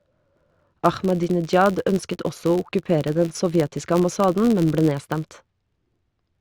Ahmadinejad ønsket også å okkupere den sovjetiske ambassaden, men ble nedstemt.